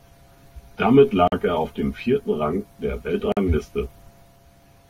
Damit lag er auf dem vierten Rang der Weltrangliste.